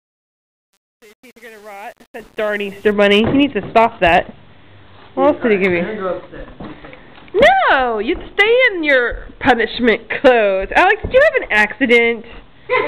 Candy, so your teeth are going to rot? That darn Easter Bunny. He needs to stop that. What else did he give you? No, you stay in your punishment clothes. Alex, did you have an accident? did you